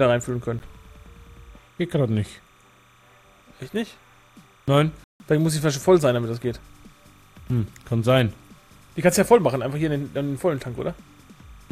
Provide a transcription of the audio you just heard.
reinfüllen können. Geht gerade nicht. Echt nicht? Nein. Vielleicht muss die Flasche voll sein, damit das geht. Hm, kann sein. Die kannst du ja voll machen, einfach hier in den, in den vollen Tank, oder?